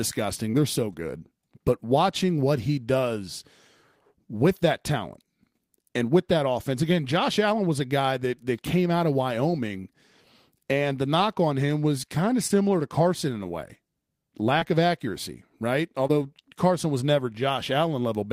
disgusting. They're so good. But watching what he does with that talent and with that offense, again, Josh Allen was a guy that that came out of Wyoming, and the knock on him was kind of similar to Carson in a way. Lack of accuracy, right? Although Carson was never Josh Allen level